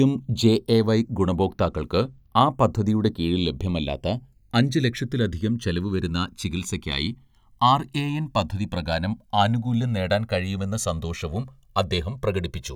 JAY ഗുണഭോക്താക്കള്‍ക്ക്, ആ പദ്ധതിയുടെ കീഴില്‍ ലഭ്യമല്ലാത്ത, അഞ്ച് ലക്ഷത്തിലധികം ചെലവുവരുന്ന ചികിത്സയ്ക്കായി ആര്‍എഎന്‍ പദ്ധതി പ്രകാരം ആനുകൂല്യം നേടാന്‍ കഴിയുമെന്ന സന്തോഷവും അദ്ദേഹം പ്രകടിപ്പിച്ചു. "